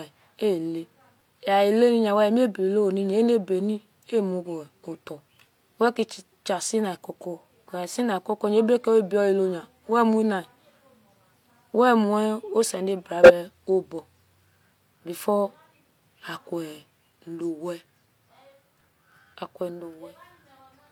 alia alianin eniebeni amugota wekiehigilecoco wesilecoco anikeleadiana wemuln bioselebua obo before akuelawe akulowe